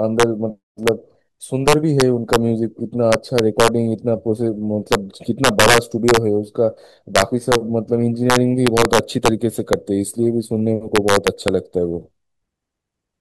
अंदर मतलब सुंदर भी है उनका म्यूजिक इतना अच्छा रिकॉर्डिंग इतना प्रोसेस मतलब कितना बड़ा स्टूडियो है उसका बाकी सब मतलब इंजीनियरिंग भी बहुत अच्छी तरीके से करते हैं इसलिए भी सुनने को बहुत अच्छा लगता है वो